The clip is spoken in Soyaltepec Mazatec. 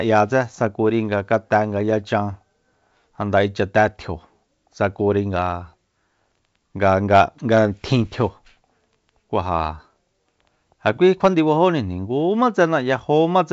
na'yatse sakuri nga kate nga yachan janda ichaté tjio sakuri nga- nga- nga nga tjin tjio kú ja jakui kjuandibajóni ngu matse na'ya jómatse